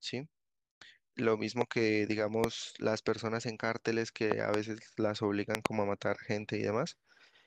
¿sí? Lo mismo que, digamos, las personas en cárteles que a veces las obligan como a matar gente y demás.